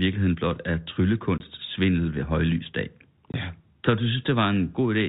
virkeligheden blot er tryllekunst, svindel ved højlysdag. Ja. Så du synes, det var en god idé,